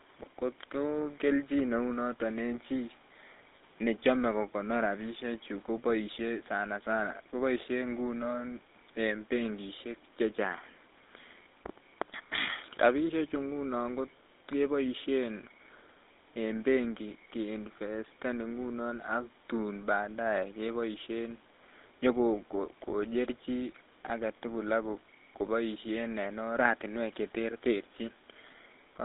kot ko kelchin neunoton en chii nechome kokonor rabishechu koboishe sana sana koboishe ngunon en benkishek chechang, rabishechu ngunono keboishen en benki ki investen ngunon ak tun badae keboishen, nyokocher chii aketukul ak koboishen en oratinwek cheterterchin,